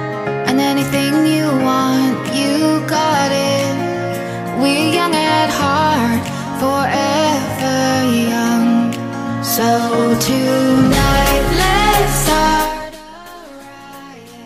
And anything you want, you got it We're young at heart, forever young So tonight, let's start a riot